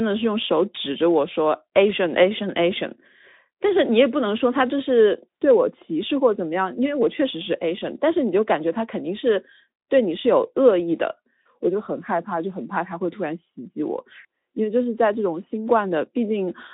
的是用手指着我说 Asian Asian Asian，但是你也不能说他就是对我歧视或怎么样，因为我确实是 Asian，但是你就感觉他肯定是。对你是有恶意的，我就很害怕，就很怕他会突然袭击我。因为就是在这种新冠的，毕竟